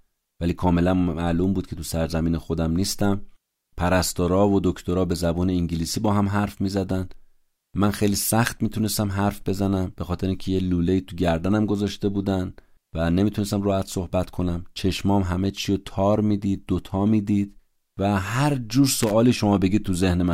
ولی کاملا معلوم بود که تو سرزمین خودم نیستم پرستارا و دکترا به زبان انگلیسی با هم حرف میزدن من خیلی سخت میتونستم حرف بزنم به خاطر اینکه یه لوله تو گردنم گذاشته بودن و نمیتونستم راحت صحبت کنم چشمام همه چی رو تار میدید دوتا میدید و هر جور سوالی شما بگید تو ذهن من